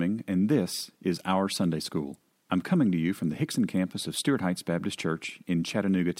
and this is Our Sunday School. I'm coming to you from the Hixson campus of Stuart Heights Baptist Church in Chattanooga,